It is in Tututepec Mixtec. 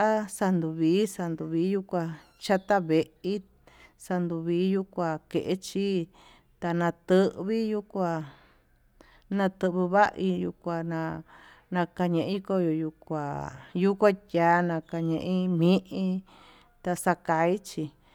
xanduvi xanduvi hiyukua cháta veí xanduviyu kua ke'e chi tanatovi yuu kuá natovo vaí yuu kuana, nakaya iko tayukua yukuyiana kamei mi'i taxakai chí.